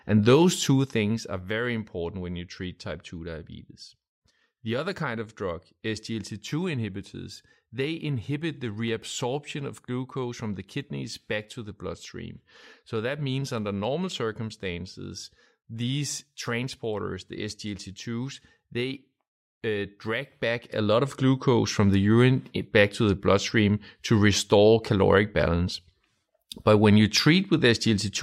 And those two things are very important when you treat type 2 diabetes. The other kind of drug is GLT2 inhibitors. They inhibit the reabsorption of glucose from the kidneys back to the bloodstream. So that means under normal circumstances, these transporters, the SGLT2s, they uh, drag back a lot of glucose from the urine back to the bloodstream to restore caloric balance. But when you treat with SGLT2